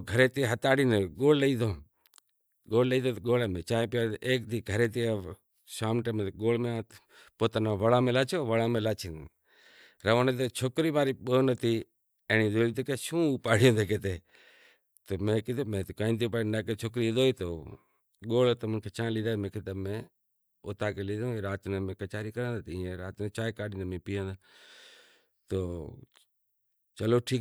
رے چانہیں پیاڑ، چھوکری ماں ری بیہن ہتی کہے گڑ شوں لے زائے تو میں کیدہو شام نو امیں کچہری کراں اوطاق ماں چانہیں کاڈھے پیئاں۔